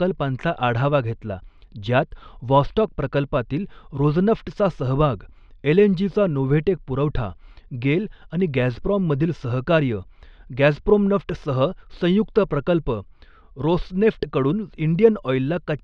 प्रकल्पांचा आढावा घेतला, ज्यात व्हॉस्टॉक प्रकल्पातील रोझनफ्टचा सहभाग, एलएनजीचा नोव्हेटेक पुरवठा, गेल आणि गॅझप्रॉममधील सहकार्य, गॅझप्रोम्नफ्ट सह संयुक्त प्रकल्प, रोसनेफ्टकडून इंडियन ऑईलला कच्च्या